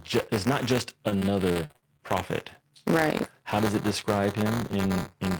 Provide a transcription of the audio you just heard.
ju- is not just another prophet. Right. How does it describe him in in